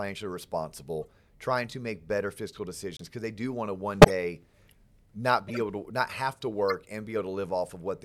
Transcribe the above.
financially responsible, trying to make better fiscal decisions, because they do want to one day not be able to not have to work and be able to live off of what